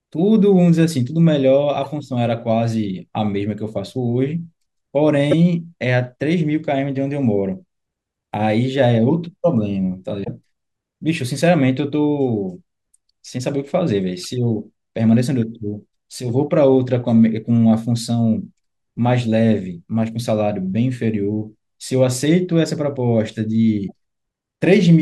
Tudo, vamos dizer assim, tudo melhor, a função era quase a mesma que eu faço hoje, porém é a 3 mil km de onde eu moro. Aí já é outro problema, tá ligado? Bicho, sinceramente, eu tô sem saber o que fazer, velho. Se eu permaneço onde eu tô, se eu vou para outra com, a, me- com uma função mais leve, mas com um salário bem inferior, se eu aceito essa proposta de 3 mil